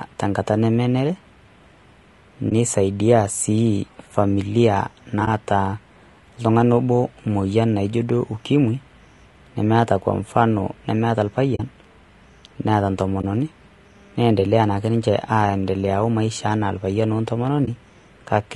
tengata nemenare, neisaidia sii familia naata oltung'ani obo emoyian naijio duo ukimwi nemeeta Kwa mfano nemeeta oripayian Neeta entomononi neendelea naake ninche omaisha enaa oripayian wentomononi kake